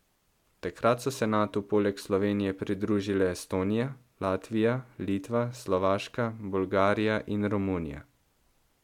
Takrat so se Natu poleg Slovenije pridružile Estonija, Latvija, Litva, Slovaška, Bolgarija in Romunija.